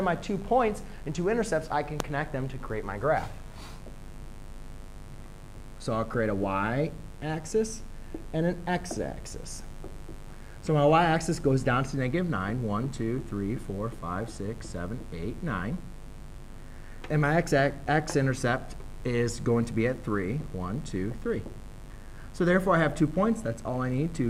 have my two points and two intercepts, I can connect them to create my graph. So I'll create a y-axis and an x-axis. So my y-axis goes down to negative 9, 1, 2, 3, 4, 5, 6, 7, 8, 9. And my x-intercept is going to be at 3. 1, 2, 3. So therefore, I have two points. That's all I need